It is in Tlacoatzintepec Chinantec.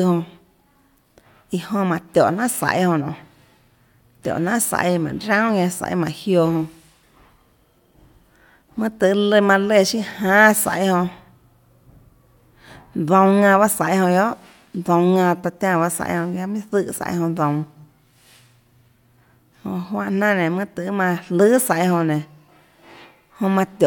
jonã iã jonã manã tiónhå jnanhà saiê jonã nionê tiónhå jnanhà saiê mánhå raúnà ñanã saiê mánhå jioã jonãmønâ tøhê manã léã manã léã siâ jánâ saiê jonãdounå ðanã pahâ saiê jonã guiohàdounå ðanãtaã tiánãbaâ saiê jonã guiaâ minhà zùhã saiê jonãdounå jonã juánhã jnanà nénå mønâ tøhê manã jløhà saiê jonã nénå jonã manã tióhå